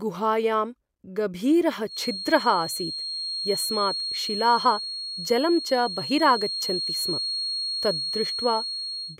गुहायां गभीरः छिद्रः आसीत् यस्मात् शिलाः जलं च बहिरागच्छन्ति स्म, तद्दृष्ट्वा